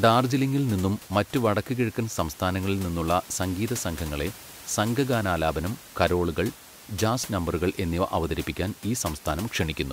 ഡാർജിലിംഗിൽ നിന്നും മറ്റ് വടക്കുകിഴക്കൻ സംസ്ഥാനങ്ങളിൽ നിന്നുള്ള സംഗീതസംഘങ്ങളെ സംഘഗാനാലാപനം, കരോളുകൾ, ജാസ് നമ്പറുകൾ എന്നിവ അവതരിപ്പിക്കാൻ ഈ സംസ്ഥാനം ക്ഷണിക്കുന്നു.